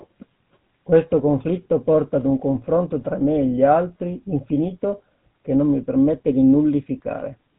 Questo conflitto porta ad un confronto tra me e gli altri infinito che non mi permette di nullificare.